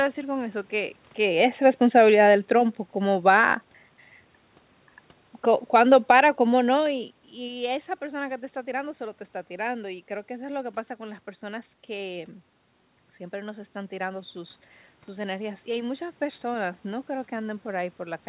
decir con eso? Que, que es responsabilidad del trompo, cómo va, cuándo para, cómo no, y, y, esa persona que te está tirando solo te está tirando. Y creo que eso es lo que pasa con las personas que siempre nos están tirando sus, sus energías. Y hay muchas personas, no creo que anden por ahí por la